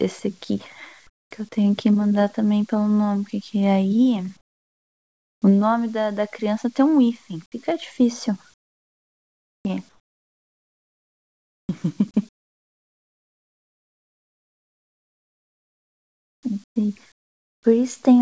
esse aqui, que eu tenho que mandar também pelo nome, porque que é aí o nome da, da criança tem um hífen, fica difícil. É. tem Kristen